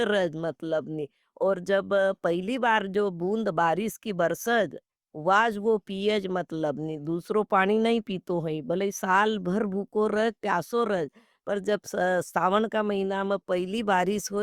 रज मतलब नहीं। और जब पहली बार जो बूंद बारिष की बरसज, वाज वो पीयज मतलब नहीं। दूसरो पानी नहीं पियतो है भलाई साल भर भूखों रहज प्यासो रहज। पर जब सावन के महीना मा पहली बारिश